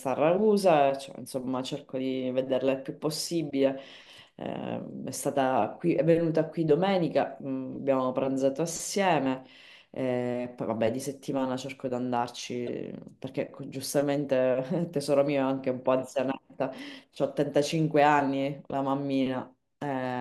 Sarragusa, cioè, insomma cerco di vederla il più possibile. Eh, è stata qui, è venuta qui domenica, mm, abbiamo pranzato assieme, eh, poi vabbè di settimana cerco di andarci perché co- giustamente tesoro mio è anche un po' anzianetta, ho 85 anni, la mammina. eh,